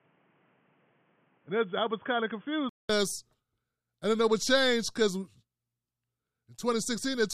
And I was kind of confused because and then it would change because in 2016 and